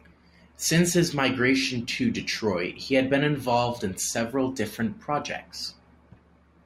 Since his migration to Detroit he had been involved in several different projects.